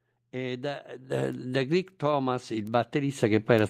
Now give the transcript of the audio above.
e da, da, da Greg Thomas, il batterista che poi era